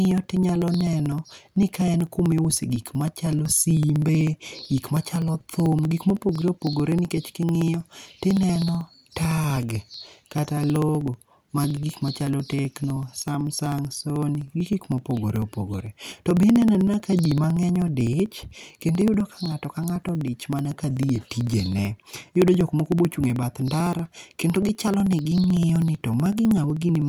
tinyalo neno ni kae en kumiuse gik machalo simbe. Gik machalo thum. Gik mopogore opogore nikech king'iyo tineno tag kata logo mag gik machalo Tekno, SamSung, Sony gi gik mopogore opogore. To be ineno anena ka ji mang'eny odich. Kendo iyudo ka ng'ato ka ng'ato odich mana ka dhi e tijene. Iyudo jok moko be ochung' e bath ndara. Kendo gichalo ni ging'iyo ni to magi ng'awa gini